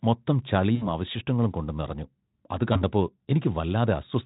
മൊത്തം ചളിയും അവശിഷ്ടങ്ങളും കൊണ്ട് നിറഞ്ഞു അത് കണ്ടപ്പോ എനിക്ക് വല്ലാതെ അസ്വസ്ഥത